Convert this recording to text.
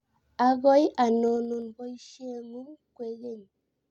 akoi anonun boisie ngung kwekeny